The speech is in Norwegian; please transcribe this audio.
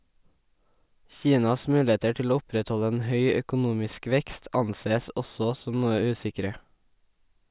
Kinas muligheter til å opprettholde en høy økonomisk vekst ansees også som noe usikre.